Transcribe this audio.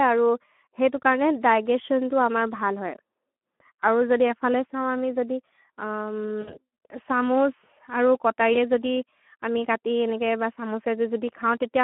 अरु हितु कर्ने दिगेस्तिओन् तु अमर् भल् होइ। अरु जोदि ए फले समु। अमि जोदि समोस् अरु कोतरि ए जोदि। अमि कति समोस् ए जोदि खौ। तेति